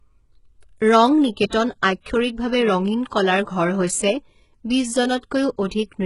ৰংনিকেতন আক্ষৰিক ভাৱে ৰঙীন কলাৰ ঘৰ হৈছে বিছ জনতকৈও অধিক